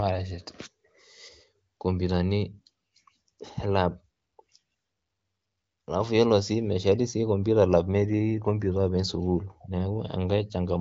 aateshet kompitani elaab, alafu iyolo sii mesheti sii computer lab emetii computer oopeny sukuul naaku enkae chalngamoto